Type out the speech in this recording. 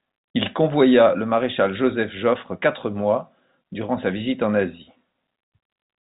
Il convoya le maréchal Joseph Joffre quatre mois durant sa visite en Asie.